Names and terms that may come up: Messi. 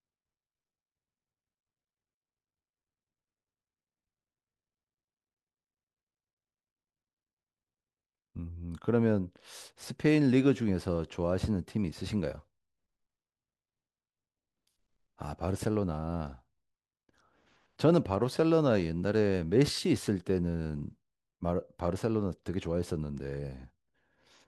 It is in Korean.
음, 그러면 스페인 리그 중에서 좋아하시는 팀이 있으신가요? 아, 바르셀로나. 저는 바르셀로나 옛날에 메시 있을 때는 마- 바르셀로나 되게 좋아했었는데